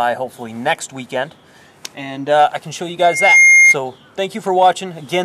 by hopefully next weekend. And uh, I can show you guys that. So thank you for watching. Again,